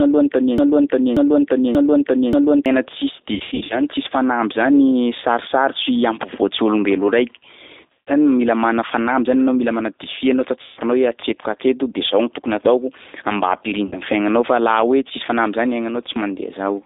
miaina tsisy défis zany, tsisy fanamby zany sarosarotry ampivoatry olombelo raiky zany mila mana fanamby zany anao, mila mana défis anao tsatsarinao hoe hatreto ka hatreto de zao no tokony hataoko mba hampirindra gny fiaignanao fa laha hoe tsisy fanamby zany iaignanao tsy mandeha zao io.